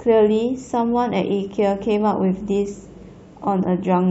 clearly someone at Ikea came up with this on a drunk